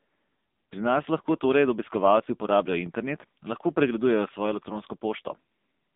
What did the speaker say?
Pri nas lahko torej obiskovalci uporabljajo internet, lahko pregledujejo svojo elektronsko pošto.